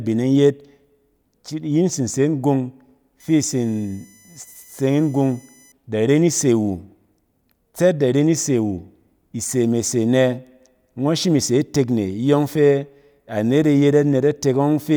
abining yet, ki iyin tsin se ying gung fi itsin tseng yin gung da ran ise wu. Tsɛt da ren ise wu, ise me se ɛnɛ? Ngↄn shim ise itek ne iyↄng fɛ anet e yet anet atek ↄng fi